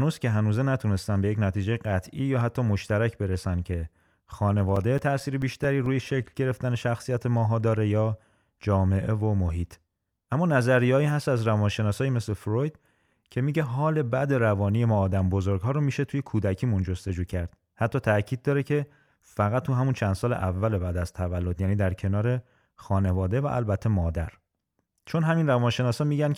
که هنوزه نتونستن به یک نتیجه قطعی یا حتی مشترک برسن که خانواده تأثیر بیشتری روی شکل گرفتن شخصیت ماها داره یا جامعه و محیط اما نظریهایی هست از روانشناسایی مثل فروید که میگه حال بد روانی ما آدم بزرگها رو میشه توی کودکیمون جستجو کرد حتی تاکید داره که فقط تو همون چند سال اول بعد از تولد یعنی در کنار خانواده و البته مادر چون همین روانشناسا میگن